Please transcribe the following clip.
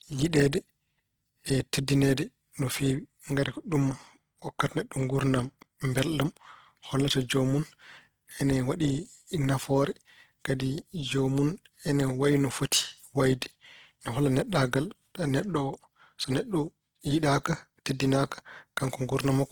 yiɗeede e teddineede no feewi. Ngati ko ɗum hokkata neɗɗo nguurndam mbelɗam, hollata joomum ina waɗi nafoore, kadi joomum ina wayi no foti wayde. Ina holla neɗɗaagal neɗɗo o. So neɗɗo yiɗaaka, teddinaaka, kanko nguurndam makko